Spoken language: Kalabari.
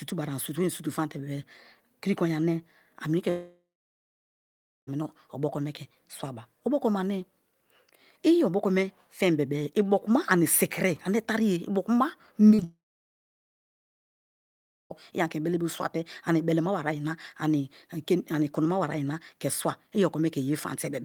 sutuba a ani sutuweni ani sutu famte bebe krokonye ane ameni ke meni obokome ke swaba. Obokome ane i obokome fem bebe-e i̱ bo̱ku̱ma ani sikiri ane tariye i̱ bokuma minjina i ani be belebio swate ani belema ba wui̱yi̱ na ani ani kumana waiyi na ke swa i̱ okome ke yete